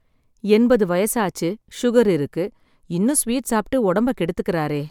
எண்பது வயசாச்சு, சுகர் இருக்கு, இன்னும் ஸ்வீட் சாப்பிட்டு உடம்ப கெடுத்துக்குறாரே,